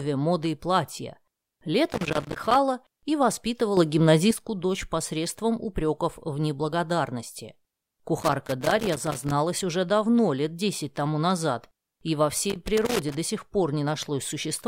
моды и платья. Летом же отдыхала и воспитывала гимназистку дочь посредством упреков в неблагодарности. Кухарка Дарья зазналась уже давно, лет десять тому назад, и во всей природе до сих пор не нашлось существа,